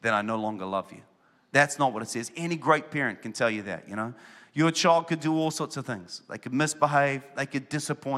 then I no longer love you. That's not what it says. Any great parent can tell you that, you know. Your child could do all sorts of things. They could misbehave, they could disappoint